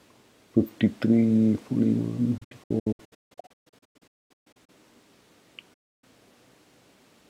53, 41, 54